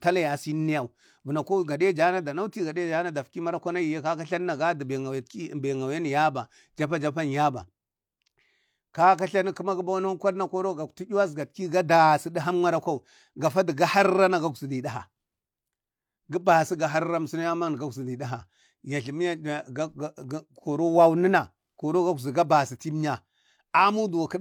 yaye. vanakow gaɗe jana da nauti, gaɗe ye jana dakfi marakwan agiye gə tlana gabi beŋ awen ki yaba, japa japan yaba, kaka jlanu gama gubo iyan kwan hanu kəma wanon kwanma gakte yuwasgatki ga dasi suwek markwa gapadu harana gauzidi ɗaha gu basu ga haroronsunye gauzidakh ya jlmi ya jlmi awitətau tala, koro wauwuna koro gakzi ga bascim ya ga basi dəməmnya. Amu duwo kəda